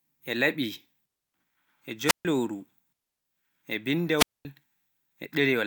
e laɓi, e jolloruu, e binndawal e ɗerewaal.